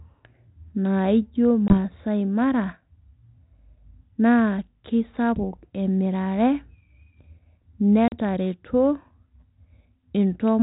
naijo masai mara, naa kisapuk emirare, netareto